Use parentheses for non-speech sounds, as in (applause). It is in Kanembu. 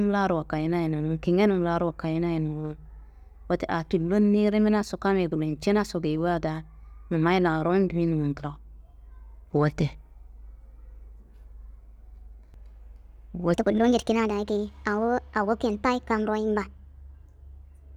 laaro wakayina ye nonum, kingenum laaro wakayina ye nonum. Wote aa tullon niyi riminaso, kammi gulcinaso geyiwa daa numayi larum diminwa nglawo. Wote, (noise) wote gullu jedikina daa geyi awo, awo kintayi kam royin baa,